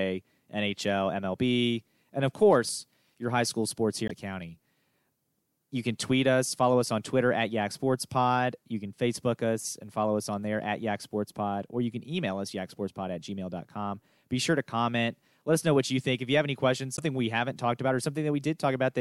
NHL, MLB, and of course, your high school sports here County. You can tweet us, follow us on Twitter at Yak Sports Pod. You can Facebook us and follow us on there at Yak Sports Pod, or you can email us, yaksportspod at gmail.com. Be sure to comment. Let us know what you think. If you have any questions, something we haven't talked about, or something that we did talk about